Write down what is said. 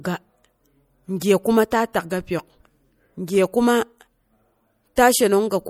gye kuma ta takga, pyok, gye kuma ta əhenongo